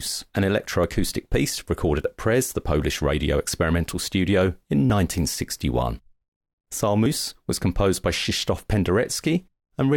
an electroacoustic piece recorded at Prez, the Polish radio experimental studio, in 1961. Psalmus was composed by Krzysztof Penderecki and